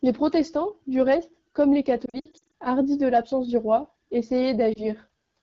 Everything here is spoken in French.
Les protestants, du reste, comme les catholiques, hardis de l'absence du roi, essayaient d'agir.